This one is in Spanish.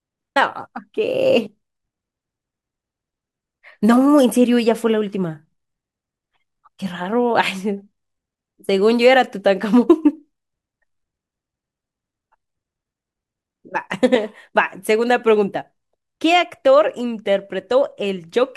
No, ¿qué? No, en serio, ella fue la última. Qué raro. Ay, según yo era Tutankamón. Va, va, segunda pregunta. ¿Qué actor interpretó el